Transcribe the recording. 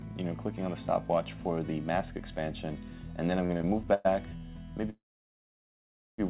you know clicking on the stopwatch for the mask expansion. And then I'm going to move back maybe